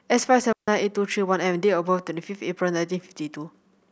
S five seven nine eight two three one M and date of birth twenty fifth April nineteen fifty two